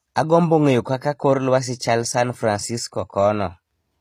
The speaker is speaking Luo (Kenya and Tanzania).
agombo ng'eyo kaka kor lwasi chal san fransisko kono